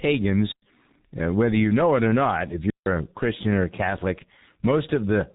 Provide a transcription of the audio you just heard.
pagans. Uh, whether you know it or not, if you're a Christian or a Catholic, most of the